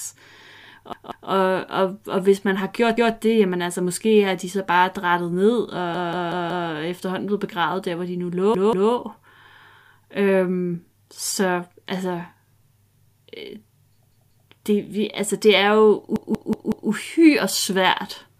Og, og, og hvis man har gjort det, jamen altså måske er de så bare drættet ned og efterhånden blevet begravet der, hvor de nu lå. Øhm, så altså, øh, det, vi, altså, det er jo uhyre svært